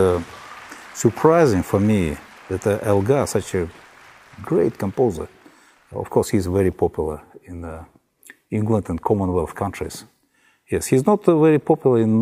surprising for me that uh, Elgar, such a great composer, of course he's very popular in uh, England and Commonwealth countries. Yes, he's not uh, very popular in